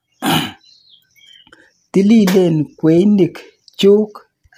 Tililen kweinik chuk.